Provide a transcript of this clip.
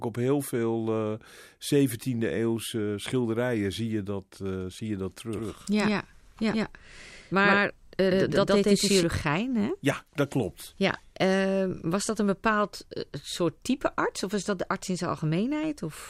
op heel veel 17e eeuwse schilderijen, zie je, dat, zie je dat terug. Ja, ja. Maar eh, dat deed een chirurgijn, hè? Ja, dat klopt. Ja, ehm, was dat een bepaald eh, soort type arts? Of was dat de arts in zijn algemeenheid? Of?